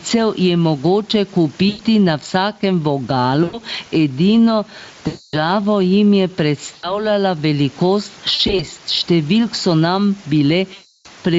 je mogoče kupiti na vsakem vogalu, edino težavo jim je predstavljala velikost: 'Šest številk so nam bile